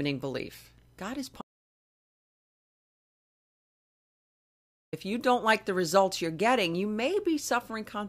limiting belief God is punishing if you don't like the results you're getting, you may be suffering